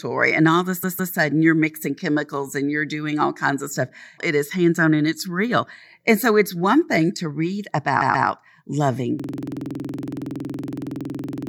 and all of a sudden you're mixing chemicals and you're doing all kinds of stuff. It is hands on and it's real. And so it's one thing to read about loving sounds